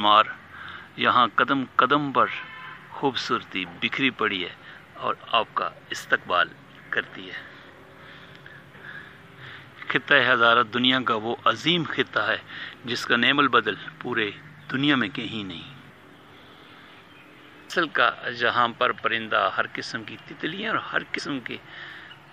बरमार यहाँ कदम कदम पर खूबसूरती बिखरी पड़ी है और आपका इस्तकबाल करती है खित हज़ारा दुनिया का वो अजीम खिता है जिसका नेमल बदल पूरे दुनिया में कहीं नहीं असल का जहाँ पर परिंदा हर किस्म की तितलियाँ और हर किस्म के